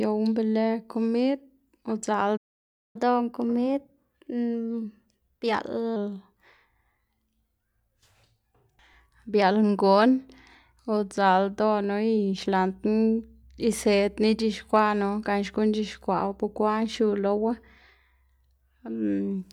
uyowná be lë komid, udzaꞌl ldoꞌná komid biaꞌl biaꞌl ngon udzaꞌl ldoꞌnu y xlaꞌndná isedná ic̲h̲ixkwaꞌnu gan xkuꞌn c̲h̲ixkwaꞌwu bukwaꞌn xiu lowu,